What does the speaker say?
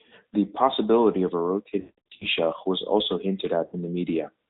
The possibility of a rotating Taoiseach was also hinted at in the media.